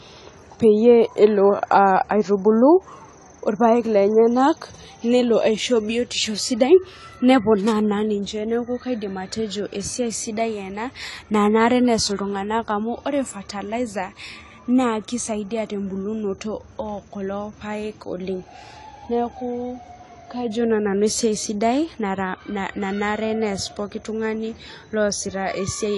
peyie elo aitubulu ilpayek lenyanak nelo aisho biotisho sidai, neponaa naa ninje. Neeku kaidim atejo esiai sidai ena nanare neas iltunganak amu ore fertilizer naa kisaidia tembulunoto oo kulo payek oleng', neeku kajo naa nanu kesiai sidai nanare neas pooki tungani oasita esiai